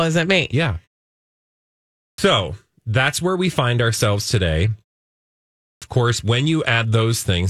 wasn't me. Yeah. So that's where we find ourselves today. Of course, when you add those things